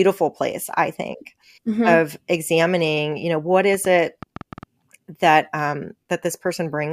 beautiful place, I think, mm-hmm. of examining. You know, what is it that um, that this person brings